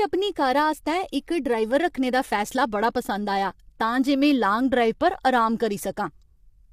अपनी कारा आस्तै इक ड्राइवर रक्खने दा फैसला बड़ा पसंद आया तां जे में लांग ड्राइव पर अराम करी सकां।